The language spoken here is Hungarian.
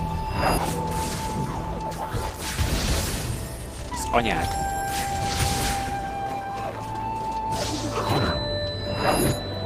anyád.